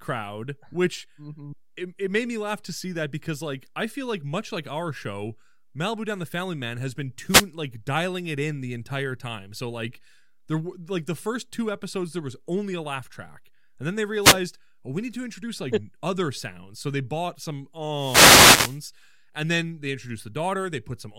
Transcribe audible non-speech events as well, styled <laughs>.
crowd, which mm-hmm. it, it made me laugh to see that because like I feel like much like our show, Malibu Dan the Family Man has been tuned like dialing it in the entire time. So like there like the first two episodes there was only a laugh track. And then they realized, yeah. oh, we need to introduce like <laughs> other sounds. So they bought some aw sounds. And then they introduce the daughter, they put some